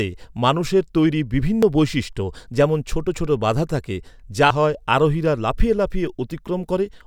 মানুষের তৈরি বিভিন্ন বৈশিষ্ট্য যেমন ছোট ছোট বাধা থাকে, যা হয় আরোহীরা লাফিয়ে লাফিয়ে অতিক্রম করে